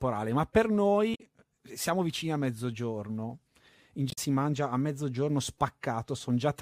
temporale, ma per noi siamo vicini a mezzogiorno. In si mangia a mezzogiorno spaccato, sono già tre